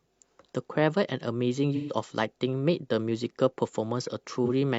the clever and amazing use of lighting made the musical performance a truly